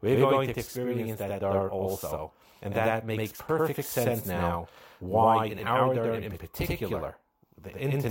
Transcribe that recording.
We're going to experience that Dar also. And that makes perfect sense now why in our Dar in particular, the internet,